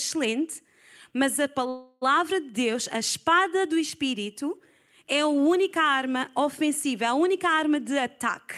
excelente, mas a palavra de Deus, a espada do Espírito, é a única arma ofensiva, a única arma de ataque.